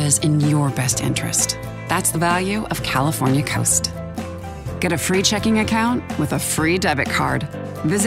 in your best interest. That's the value of California Coast. Get a free checking account with a free debit card. Visit